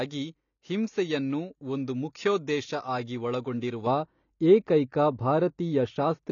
ಹಿಂಸೆಯನ್ನು ಒಂದು ಮುಖ್ಯೋದ್ದೇಶ ಆಗಿ ಒಳಗೊಂಡಿರುವ ಏಕೈಕ ಭಾರತೀಯ ಶಾಸ್ತ್ರೀಯ